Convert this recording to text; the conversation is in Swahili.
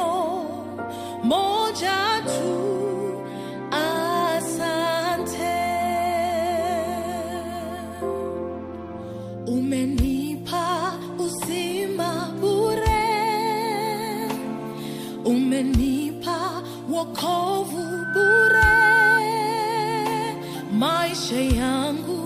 moja tu asante umenipa uzima bure umenipa wokovu bure maisha yangu